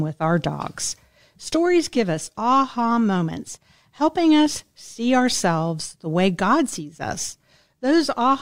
with our dogs. Stories give us aha moments, helping us see ourselves the way God sees us. Those aha